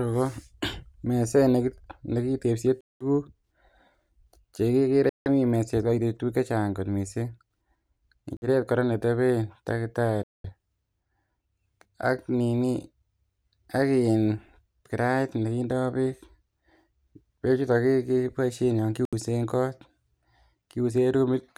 ireyu ko meset neki nekitepsie tuguk chekekere mii meset nekokinde tuguk chechang kot missing ng'echeret kora neteben takitari ak nini ak in kirait nekindoo beek, beek chuto keboisien yon kiusen kot kiusen rumit